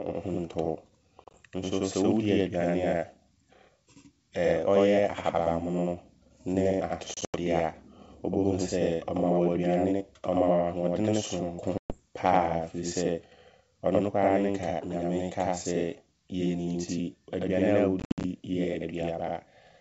wo ho ntɔ wo. Nso sɛ wodi aduane a ɛɛ ɔyɛ Ahabanmono ne atosodeɛ a wobɛhu sɛ wo aduane ɔma wo ahoɔdene sononko paa. Firi sɛ, ɔno koraa ne nka Nyame kaa sɛ yɛnni. Nti aduane a wodi yɛ aduaba.